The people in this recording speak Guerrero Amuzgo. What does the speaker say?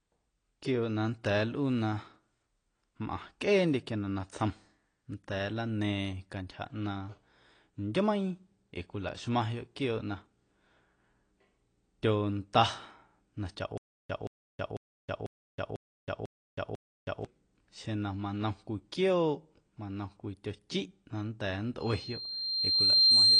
Quioo' na nnda̱a̱ nlꞌuu na mamacꞌeendye quia na natsjom nnda̱a̱ nlana̱a̱ⁿ cantyja ꞌnaaⁿ ndyumeiiⁿ ee cwilaxmaⁿyoꞌ quiooꞌ na tyoonda na chawaa xeⁿ na manom cwii quiooꞌ, manom cwii tyochiꞌ na nnda̱a̱ nntꞌueyoꞌ ee cwilaxmaⁿyoꞌ